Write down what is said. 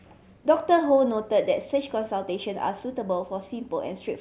Doctor Ho noted that such consultation are suitable for simple and